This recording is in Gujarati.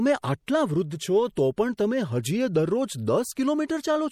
તમે આટલા વૃદ્ધ છો, તો પણ તમે હજીય દરરોજ દસ કિમી ચાલો